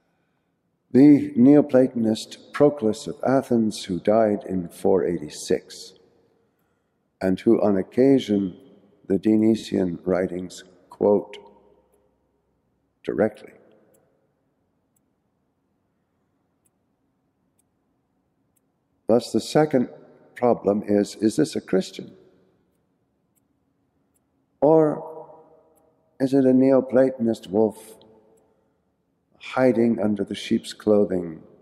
the Neoplatonist Proclus of Athens, who died in 486, and who on occasion the Dionysian writings quote directly. Thus, the second problem is is this a Christian? Or is it a Neoplatonist wolf hiding under the sheep's clothing